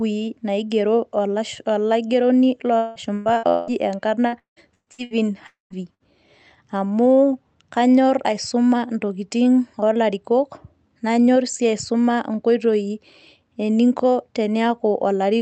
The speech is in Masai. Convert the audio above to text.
naigero olaigeroni loolashumpa oji Steven harvey amu kanyorr aisuma ntokitin oolarikok nanyor sii aisuma inkoitoi eninko teniaku